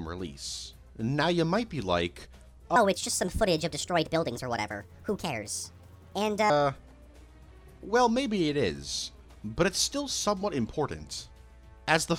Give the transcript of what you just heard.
release. Now you might be like, oh, it's just some footage of destroyed buildings or whatever. Who cares? And, uh, well, maybe it is, but it's still somewhat important as the